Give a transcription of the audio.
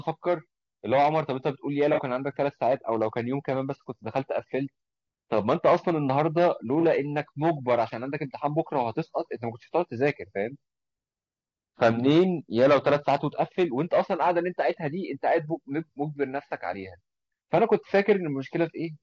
افكر اللي هو عمر طب انت بتقول يا لو كان عندك ثلاث ساعات او لو كان يوم كمان بس كنت دخلت قفلت طب ما انت اصلا النهارده لولا انك مجبر عشان عندك امتحان بكره وهتسقط انت ما كنتش هتقعد تذاكر فاهم فمنين يا لو ثلاث ساعات وتقفل وانت اصلا القعده اللي انت قاعدها دي انت قاعد مج- مجبر نفسك عليها فانا كنت فاكر ان المشكله في ايه